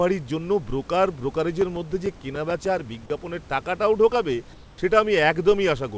বাড়ির জন্য ব্রোকার ব্রোকারেজের মধ্যে যে কেনাবেচা আর বিজ্ঞাপনের টাকাটাও ঢোকাবে সেটা আমি একদমই আশা